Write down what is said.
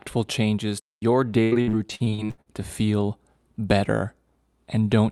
changes your daily routine to feel better. And don't